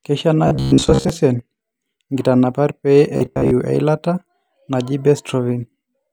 keisho ena gene osesen inkitanapat pee eitayu eilata naji bestrophin.